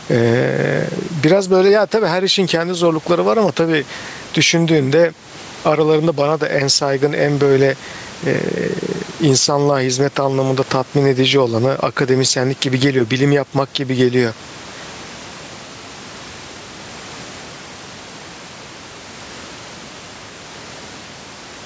Ee, biraz böyle ya tabii her işin kendi zorlukları var ama tabii düşündüğünde aralarında bana da en saygın, en böyle e, insanlığa hizmet anlamında tatmin edici olanı akademisyenlik gibi geliyor. Bilim yapmak gibi geliyor.